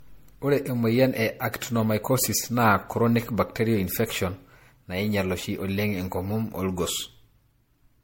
Ore emoyian e Actinomycosis na chronic bacterial infection nainyial oshi oleng enkomom olgos,